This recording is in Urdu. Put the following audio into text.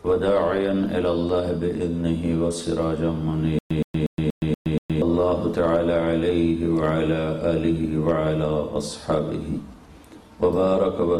وداعيا الى الله باذنه وسراجا منيرا الله تعالى عليه وعلى اله وعلى اصحابه وبارك